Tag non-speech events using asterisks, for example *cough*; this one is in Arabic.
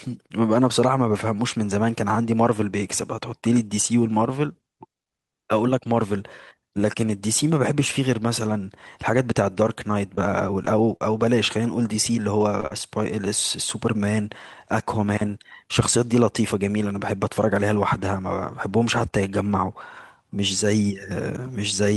*laughs* ببقى انا بصراحة ما بفهموش من زمان كان عندي مارفل بيكسب هتحط لي الدي سي والمارفل اقول لك مارفل لكن الدي سي ما بحبش فيه غير مثلا الحاجات بتاع الدارك نايت بقى او او, أو بلاش خلينا نقول دي سي اللي هو سباي الس- سوبرمان اكوامان الشخصيات دي لطيفة جميلة انا بحب اتفرج عليها لوحدها ما بحبهمش حتى يتجمعوا مش زي آه، مش زي